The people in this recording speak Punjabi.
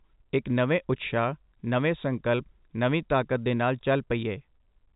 ਇੱਕ ਨਵੇਂ ਉਤਸ਼ਾਹ, ਨਵੇਂ ਸੰਕਲਪ, ਨਵੀਂ ਤਾਕਤ ਦੇ ਨਾਲ ਚਲ ਪਈਏ।